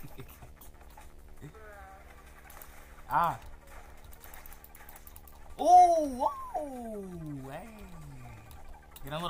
ah. Oh, whoa, hey. Get a little